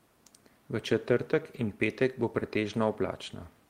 V četrtek in petek bo pretežno oblačno.